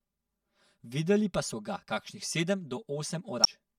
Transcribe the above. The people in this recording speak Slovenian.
Videli pa so ga kakšnih sedem do osem oralov